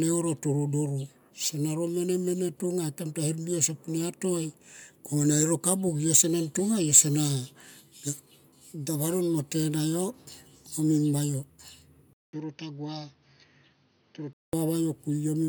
leuro toro doro. Sona ro mene mene tonga kem ta her bi ya sopua toi konae roka buk. Yo sona tonga, yo sana yanon mo tena yo mo mima yo toro ta gua toro ta gua va yo ku yo me